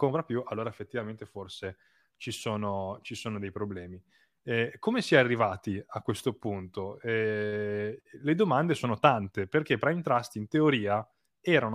compra più, allora effettivamente forse ci sono, ci sono dei problemi. Eh, come si è arrivati a questo punto? Eh, le domande sono tante, perché Prime Trust in teoria era una